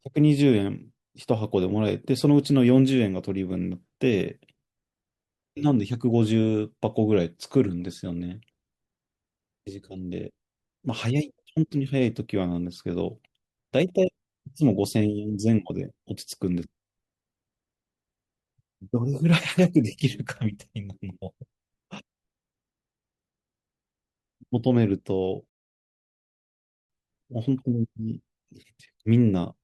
120円1箱でもらえて、そのうちの40円が取り分になって、なんで150箱ぐらい作るんですよね。時間で。まあ、早い、本当に早い時はなんですけど、だいたいいつも5000円前後で落ち着くんです。どれぐらい早くできるかみたいなのを求めると、もう本当にみんな、